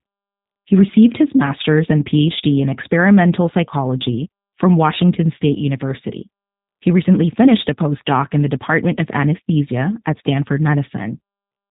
He received his master's and PhD in experimental psychology from Washington State University. He recently finished a postdoc in the Department of Anesthesia at Stanford Medicine.